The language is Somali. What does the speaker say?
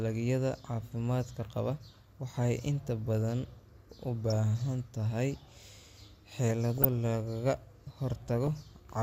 dalagyada caafimaadka qaba waxay inta badan u baahan tahay xeelado lagaga hortagayo